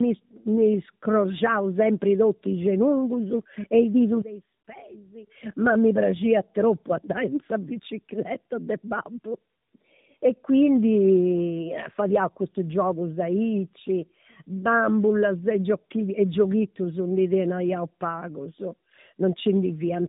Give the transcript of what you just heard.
mi mi scroxiau sempri totu i' genugus e i didus de is peis. Ma mi praxiat tropu andai in sa bicicreta de babbu. E quindi fadiaus custus giogus aici, bambulas e giog gioghitus ndi tenaius pagus, non nci ndi fiant.